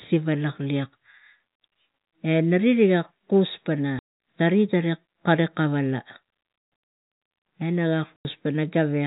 siva tanik e rik kus pana nari kari kavala e naga kus pana gavek